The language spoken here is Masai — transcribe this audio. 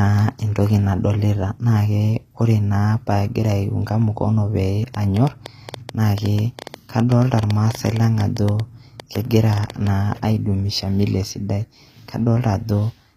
naa entoki nadolita, oree naa paagira aunta mikono kegira naa aidumisha emila sidai kadolita ajo